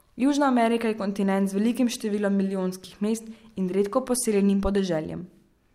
Južna Amerika je kontinent z velikim številom milijonskih mest in redko poseljenim podeželjem.